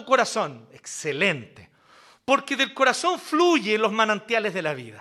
corazón. Excelente. Porque del corazón fluyen los manantiales de la vida.